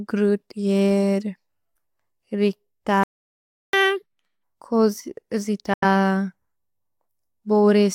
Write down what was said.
ग्रुत्जेर्, रिक्त, कोजित,